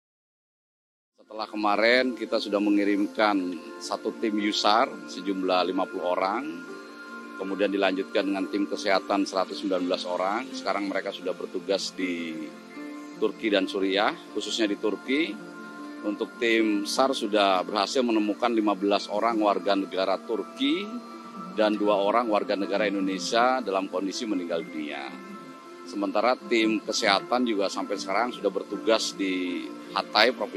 Setelah kemarin kita sudah mengirimkan satu tim USAR sejumlah 50 orang, kemudian dilanjutkan dengan tim kesehatan 119 orang. Sekarang mereka sudah bertugas di Turki dan Suriah, khususnya di Turki. Untuk tim SAR sudah berhasil menemukan 15 orang warga negara Turki dan dua orang warga negara Indonesia dalam kondisi meninggal dunia. Sementara tim kesehatan juga sampai sekarang sudah bertugas di Hatay, Provinsi